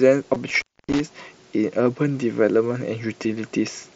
presents opportunities in urban development and utilities